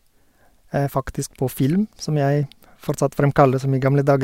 Faktisk på film, som jeg fortsatt fremkaller som i gamle dager.